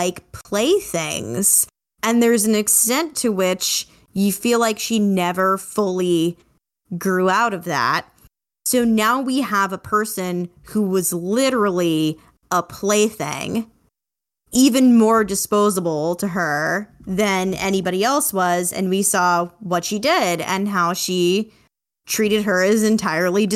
like playthings and there's an extent to which you feel like she never fully grew out of that. So now we have a person who was literally a plaything, even more disposable to her than anybody else was. And we saw what she did and how she treated her as entirely